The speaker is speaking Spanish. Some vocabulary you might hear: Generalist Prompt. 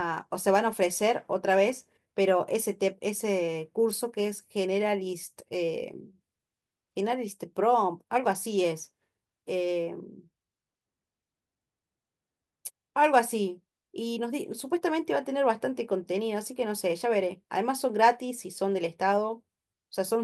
a, o se van a ofrecer otra vez, pero ese, te- ese curso que es Generalist, eh, Generalist Prompt, algo así es, eh, algo así. Y nos di- supuestamente va a tener bastante contenido, así que no sé, ya veré. Además son gratis y son del Estado, o sea, son